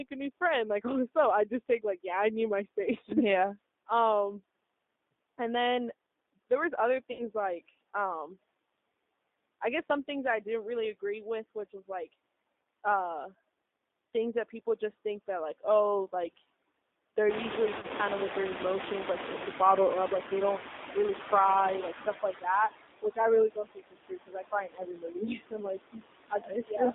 make a new friend like all this stuff i just take like yeah i need my space yeah um and then there was other things like um i guess some things i didn't really agree with which was like uh things that people just think that like oh like they're usually just kind of with their emotions like it, bottled up like they don't really cry like stuff like that which i really don't think is true because i cry in every movie and like i that just yeah